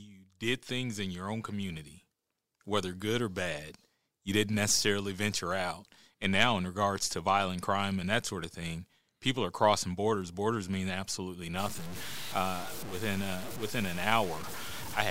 you did things in your own community, whether good or bad. You didn't necessarily venture out and now, in regards to violent crime and that sort of thing, people are crossing borders. Borders mean absolutely nothing. Uh, within a, within an hour, I